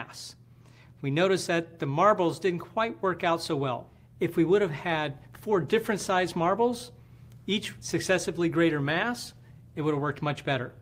mass. We noticed that the marbles didn't quite work out so well. If we would have had four different sized marbles, each successively greater mass, it would have worked much better.